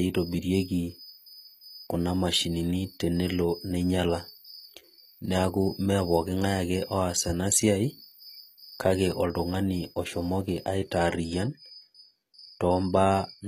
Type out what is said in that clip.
nitobitieki kuna mashinini tenelo ninyala niaku mme pooki ngae ake oas ena siai kake oltungani oshomoki aitengen too mbaa